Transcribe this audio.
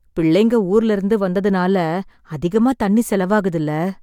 பிள்ளைங்க ஊர்லருந்து வந்ததுனால அதிகமா தண்ணி செலவாகுதுல்ல...